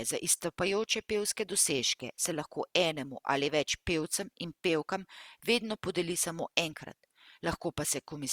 za izstopajoče pevske dosežke se lahko enemu ali več pevcem in pevkam vedno podeli samo enkrat, lahko pa se